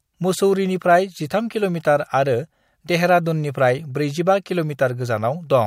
मुसौरीनिफ्राय 13 kilometre आरो देहरादूननिफ्राय 45 kilometre गोजानाव दं।